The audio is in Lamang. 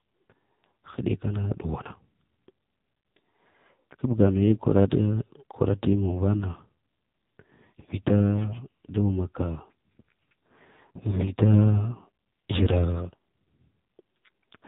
həɗika na ɗughwana t gabga ne kwara, kwarati munvanah vita da wuma ka, vita zhraha